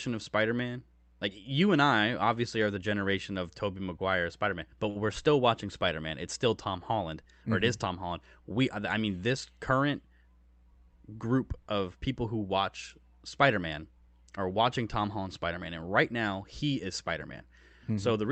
of Spider-Man. Like you and I obviously are the generation of Tobey Maguire Spider-Man, but we're still watching Spider-Man. It's still Tom Holland, or mm-hmm. it is Tom Holland. We I mean this current group of people who watch Spider-Man are watching Tom Holland Spider-Man and right now he is Spider-Man. Mm-hmm. So the